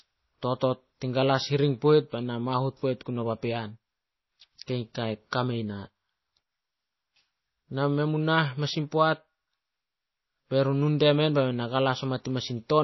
Totot tin galas hiring poit, bena mahut poit guo papean, kame na. Men mu nah mes in poat, be run nu die men be men na galas oma tin mes in ton